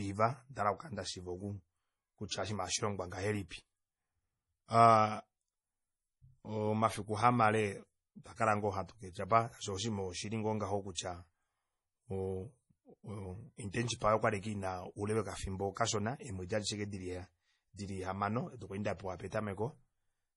shiiva ondahala oku kala ndashiiva kutya oshiima ohashilongwa ngahelipi aa- omafiku kamale otwa kala ngoo hatu catch up shaashi oshiima oshili ngoo ngaho kutya o- o intenship aayo okwali ashike ina oule wokafimbo keemwedi dishona eemwedi ashike dili hamanho odo ndapewa petameko